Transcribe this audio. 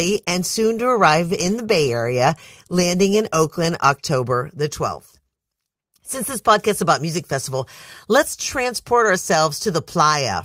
and soon to arrive in the Bay Area, landing in Oakland October the 12th. Since this podcast is about music festival, let's transport ourselves to the playa